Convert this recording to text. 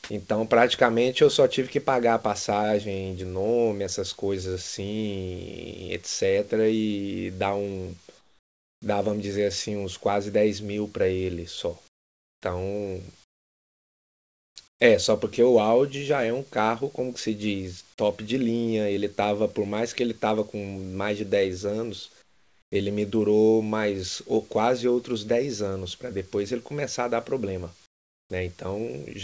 Então praticamente eu só tive que pagar a passagem de nome, essas coisas assim, etc. E dar um, dar, vamos dizer assim, uns quase 10 mil para ele só. Então É, só porque o Audi já é um carro, como que se diz, top de linha. Ele tava, por mais que ele tava com mais de 10 anos, ele me durou mais ou quase outros 10 anos para depois ele começar a dar problema, né? Então,